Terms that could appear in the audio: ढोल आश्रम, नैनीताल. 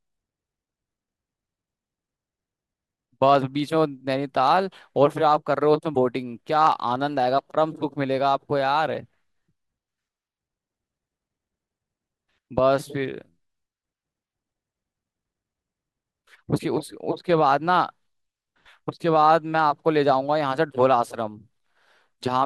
बस बीच में वो नैनीताल और फिर आप कर रहे हो उसमें बोटिंग क्या आनंद आएगा परम सुख मिलेगा आपको यार बस फिर उसके उस उसके बाद ना उसके बाद मैं आपको ले जाऊंगा यहाँ से ढोल आश्रम जहाँ